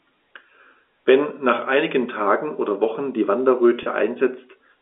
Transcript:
Wenn nach einigen Tagen oder Wochen die Wanderröte einsetzt,